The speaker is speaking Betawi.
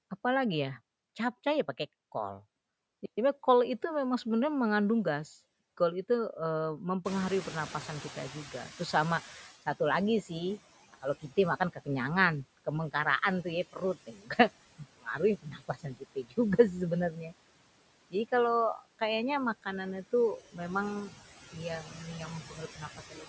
apa lagi ya capcay pakai kol. kol itu memang sebenarnya mengandung gas kalau itu mempengaruhi pernapasan kita juga terus sama satu lagi sih kalau kite makan kekenyangan kemengkaraan itu perut memang yang yang mempengaruhi pernapasan kite juga sih sebenarnye, jadi kalau kayaknya makanan itu memang yang mempengaruhi pernafasan